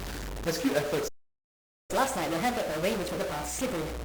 rescue efforts last night were hampered by rain which made the paths slippery